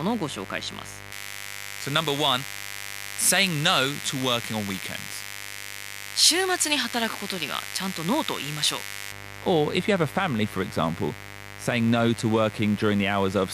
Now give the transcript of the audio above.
のをご紹介します。So number one, saying no to working on weekends. 週末に働くことにはちゃんとノーと言いましょう。Or if you have a family, for example, saying no to working during the hours of